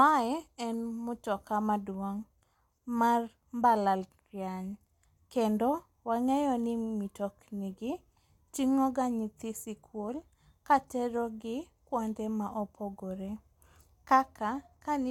Mae en motoka maduong' mar mbalariany. Kendo wang'eyo ni mitokni gi ting'o ganyithi sikul katero gi kuopnde ma opogore kaka